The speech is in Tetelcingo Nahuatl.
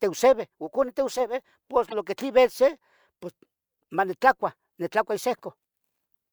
nitiohsivi, ohcon nitiosivih pos lo que tlin vese manitlacua, nitlacua isiuca.